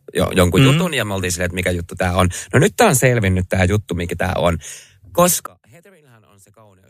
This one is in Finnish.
jo, jonkun mm. jutun ja me oltiin silleen, että mikä juttu tämä on. No nyt tämä on selvinnyt tämä juttu, mikä tämä on koska Heterillähän on se